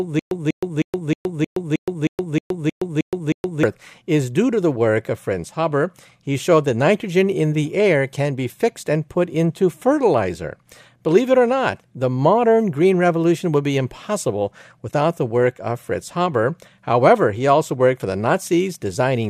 Earth, is due to the work of Fritz Haber. He showed that nitrogen in the air can be fixed and put into fertilizer. Believe it or not, the modern Green Revolution would be impossible without the work of Fritz Haber. However, he also worked for the Nazis, designing